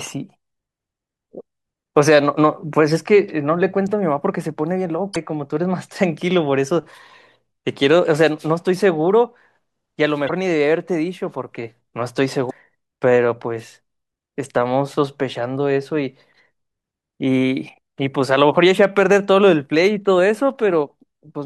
sí. O sea, no, no, pues es que no le cuento a mi mamá porque se pone bien loca y como tú eres más tranquilo, por eso te quiero, o sea, no no estoy seguro y a lo mejor ni de haberte dicho porque no estoy seguro, pero pues estamos sospechando eso y, y, y pues a lo mejor ya eché a perder todo lo del play y todo eso, pero pues